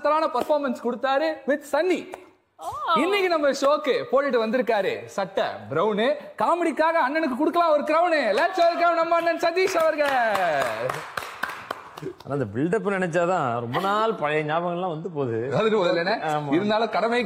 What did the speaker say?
அசத்தலான பர்ஃபார்மன்ஸ் கொடுத்தாரு வித் சன்னி இன்னைக்கு நம்ம ஷோக்கு போட்டுட்டு வந்திருக்காரு சட்டை பிரவுனு காமெடிக்காக அண்ணனுக்கு கொடுக்கலாம் ஒரு கிரவுனு லேட்ஸ் நம்ம அண்ணன் சதீஷ் அவர்கள் ஆனால் அந்த பில்டப் நினைச்சாதான் தான் ரொம்ப நாள் பழைய ஞாபகம்லாம் வந்து போகுது இருந்தாலும் கடமை